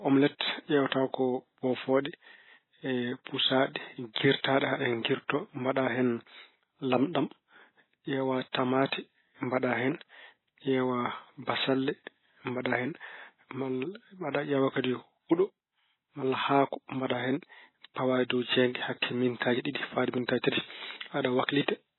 omlet, ƴeewate ko bofooɗe. pusaaɗe, ngiirtaaɗe haa ɗe ngiirto. Mbaɗa hen lamɗam. Ƴeewa tamaate, mbaɗa hen. Ƴeewa bassalle, mbaɗa hen mal- ƴeewa kadi huɗo malla haako, mbaɗa hen. Pawa e dow jeeynge hakke mintaaji ɗiɗi fayde mintaaji tati. Aɗa waklita,